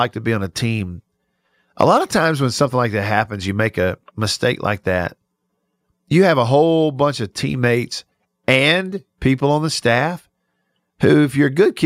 like to be on a team, a lot of times when something like that happens, you make a mistake like that, you have a whole bunch of teammates and people on the staff who, if you're a good